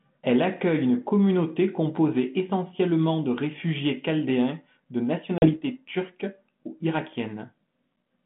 Elle accueille une communauté composée essentiellement de réfugiés chaldéens de nationalité turque ou irakienne.